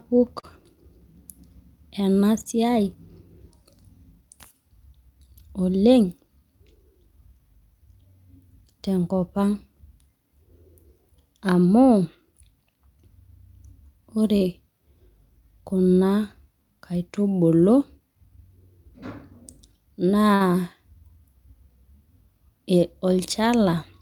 enasiai oleng tenkopang amu ore kuna aitubulu naa olchala